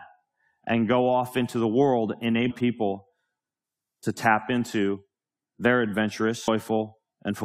and go off into the world, enabling people to tap into their adventurous, joyful, and